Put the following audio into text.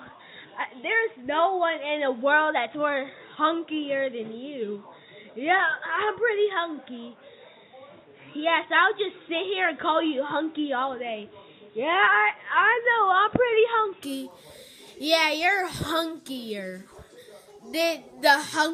I, there's no one in the world that's more hunkier than you. Yeah, I'm pretty hunky. Yeah, so I'll just sit here and call you hunky all day. Yeah, I, I know, I'm pretty hunky. Yeah, you're hunkier than the